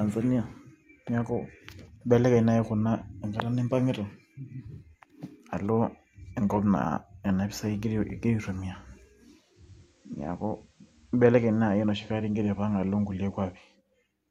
Tanzania neeku imbelekeny naaji kuna enkata nimpang'ita alo enkop naa nena pisai egira, egiray aitumia nieku imbelekeny naaji enoshi kata ingira aipang alo inkulie kuapi.